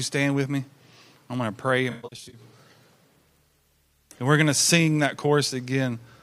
stand with me? I'm going to pray and bless you. And we're going to sing that chorus again.